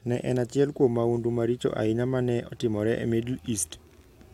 Ne en achiel kuom mahundu maricho ahinya ma ne otimore e Middle East.